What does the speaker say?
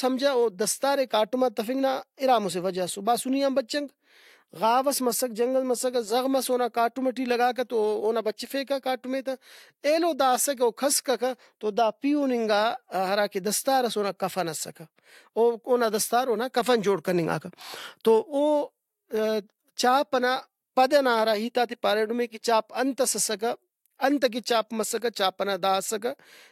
سمجھہ او دستارے کاٹما تفنگ نا اِرا مُسہ وجہ اسو باسُنی آن بچینگ غاو مسک جنگ ئس مسکہ زغمس اونا کاٹم ٹی لگاکہ تو اونا بچفیکہ کاٹمے تہ ایلو دا اسکہ او کہسککہ تو دا پیہُننگا ہراکہ دستار اس اونا کفن اسکہ۔ او اونا دستار اونا کفن جوڑ کننگاکہ تو او چاپ ئنا پد ئنا ہرا ہیتاتے پاریٹ نمےکہ چاپ انتس اسکہ انتکہ چاپ مسکہ چاپ ئنا دا اسکہ